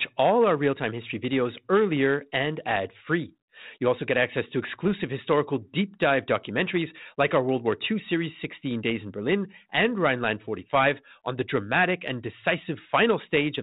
all our real time history videos earlier and ad free. You also get access to exclusive historical deep dive documentaries like our World War II series 16 Days in Berlin and Rhineland 45 on the dramatic and decisive final stage of